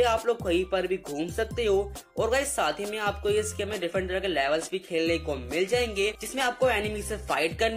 आप लोग कहीं पर भी घूम सकते हो और वही साथ ही में आपको इस गेम में डिफरेंट तरह के लेवल्स भी खेलने को मिल जाएंगे जिसमें आपको एनिमी से फाइट करनी